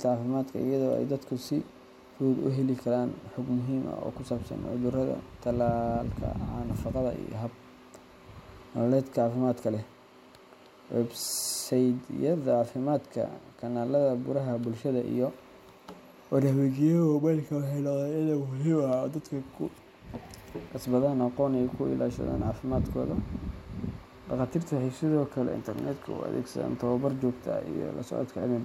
caafimaadka iyada oo ay dadku si fudud u heli karaan xog muhiim ah oo ku saabsan cudurrada, tallaalka, nafaqada, iyo hab nololeedka caafimaadka leh. Websaydhyada caafimaadka, kanaalada baraha bulshada, iyo barnaamijyada moobilka waxay noqdeen il muhiim ah oo dadku ku kasbadaan aqoon ay ku ilaashadaan caafimaadkooda. Dhakhaatiirtu waxay sidoo kale internetka u adeegsadaan tababar joogto ah iyo la socodka cilmi-baaris